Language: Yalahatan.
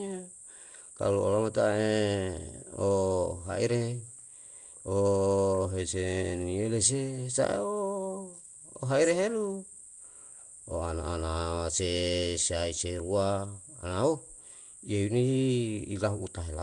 yo. Kalu olama ta'e ohaire, ohese niyele se sa'o haere helu, o ana anase sae se rua, yeunihi ilahu utahe